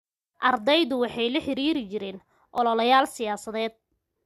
Ardaydu waxa ay la xidhiidhin jireen ololeyaal siyaasadeed.